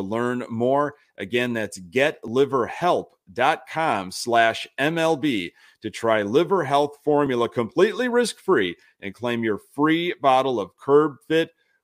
learn more. Again, that's getliverhelp.com slash MLB to try liver health formula completely risk free and claim your free bottle of Curb Fit